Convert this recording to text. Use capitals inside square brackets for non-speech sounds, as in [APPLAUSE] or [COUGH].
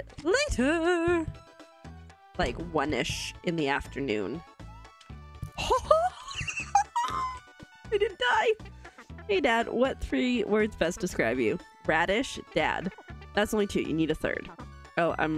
later, like one ish in the afternoon. [LAUGHS] I didn't die. Hey, Dad, what three words best describe you? Radish, Dad. That's only two. You need a third. Oh,